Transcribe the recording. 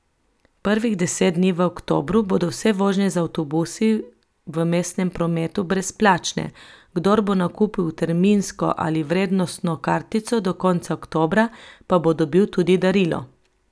Prvih deset dni v oktobru bodo vse vožnje z avtobusi v mestnem prometu brezplačne, kdor bo nakupil terminsko ali vrednostno kartico do konca oktobra, pa bo dobil tudi darilo.